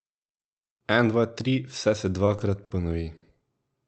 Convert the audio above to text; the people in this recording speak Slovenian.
En, dva, tri, vse se dvakrat ponovi.